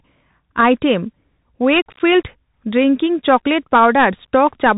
item Wakefield drinking chocolate powder stock